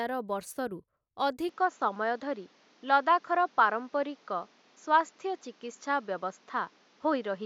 ବର୍ଷରୁ ଅଧିକ ସମୟ ଧରି ଲଦାଖର ପାରମ୍ପାରିକ ସ୍ୱାସ୍ଥ୍ୟ ଚିକିତ୍ସା ବ୍ୟବସ୍ଥା ହୋଇ ରହିଛି